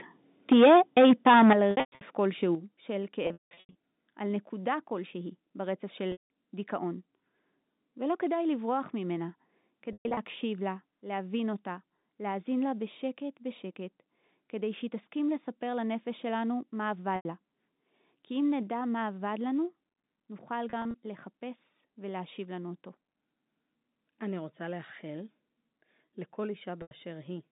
תהיה אי פעם על רצף כלשהו של כאב נפשי, על נקודה כלשהי ברצף של דיכאון. ולא כדאי לברוח ממנה, כדאי להקשיב לה, להבין אותה, להאזין לה בשקט בשקט, כדי שהיא תסכים לספר לנפש שלנו מה עבד לה. כי אם נדע מה עבד לנו, נוכל גם לחפש ולהשיב לנו אותו. אני רוצה לאחל לכל אישה באשר היא,